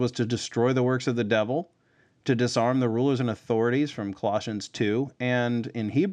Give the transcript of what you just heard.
was to destroy the works of the devil, to disarm the rulers and authorities from Colossians 2. And in Hebrews,